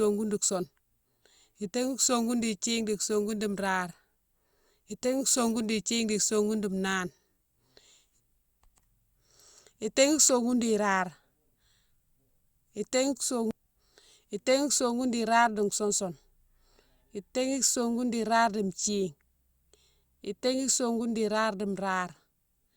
sogoune di soune, itaghi sogoune di thine di sogoune di rare, itaghi sogoune di thine di sogoune di nane, itaghi sogoune di rare, itaghi sogoune, itaghi sogoune di rare di sosoune, itaghi sogoune di rare di thine, itaghi sogoune di rare di rare,